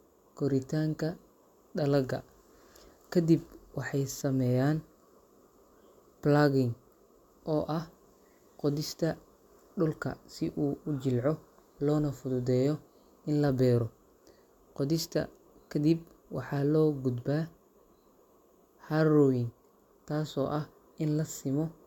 koritaanka dalagga. Kadib waxay sameeyaan ploughing, oo ah qodista dhulka si uu u jilco loona fududeeyo in la beero. Qodista ka dib waxaa loo gudbaa harrowing, taasoo ah in la simo